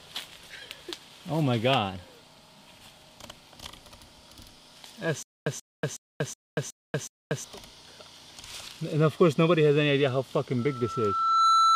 Oh my god. That and of course nobody has any idea how fucking big this is.